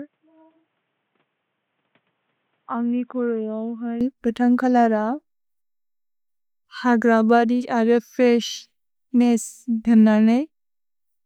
अन्गि कुले औ है गुह्तन्ग् कलार। हाग्र ब्वदि अर फ्रेश् मेस् धन नै।